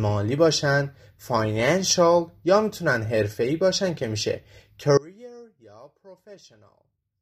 مالی باشن financial یا میتونن حرفه‌ای باشن که میشه